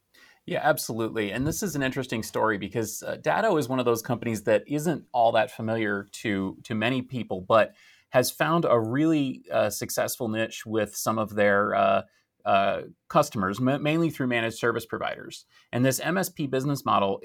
Yeah, absolutely. And this is an interesting story because uh, Datto is one of those companies that isn't all that familiar to to many people, but has found a really uh, successful niche with some of their uh, uh customers, mainly through managed service providers. And this MSP business model,